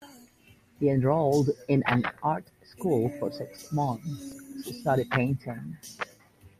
He enrolled in an art school for six months to study painting.